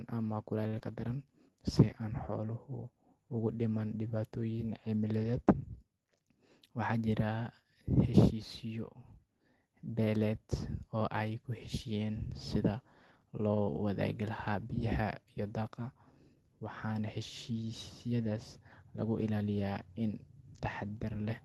ama kulelka daran si an xoluhu ugu diman diwatoyin cimiladed waxaa jiraa heshisyo deeleed oo ee ku heshiyen lawa wadhagaha biya daqa waxana heshisyaadas lagu ilaliya in taxadar leh